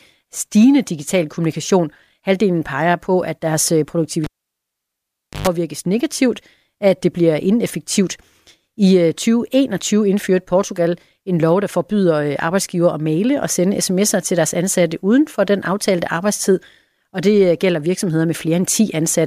stigende digital kommunikation. Halvdelen peger på, at deres produktivitet påvirkes negativt, at det bliver ineffektivt. I 2021 indførte Portugal en lov, der forbyder øh, arbejdsgiver at male og sende sms'er til deres ansatte uden for den aftalte arbejdstid, og det øh, gælder virksomheder med flere end 10 ansatte.